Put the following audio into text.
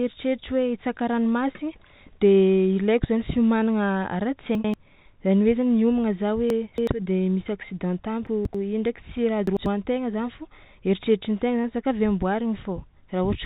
mieritreritry hoe hitsaka ranomasigny de ilaiko zany fiomanagna ara-tsaigny zany hoe zany miomagna za hoe sao de misy accident tampoko io ndraiky tsy raha joroan-tegna zany fo eritreritrin-tegna saka avy amboarigny fao raha ohatra